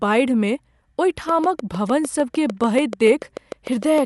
बाढ़िमे ओहिठामक भवनसभकेँ बहैत देखि हृदय